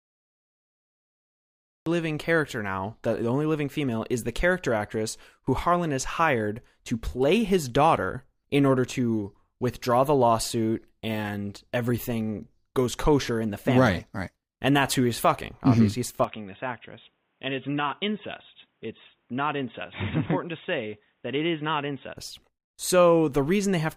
living character now, the, only living female, is the character actress who Harlan has hired to play his daughter in order to withdraw the lawsuit and everything goes kosher in the family. Right, right. And that's who he's fucking. Mm-hmm. Obviously, mm-hmm. he's fucking this actress. And it's not incest. It's not incest. It's important to say that it is not incest. So the reason they have